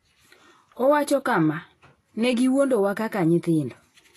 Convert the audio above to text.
Owacho kama: “Ne giwuondowa kaka nyithindo.”